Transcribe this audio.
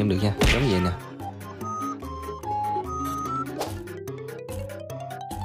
em được nha giống vậy nè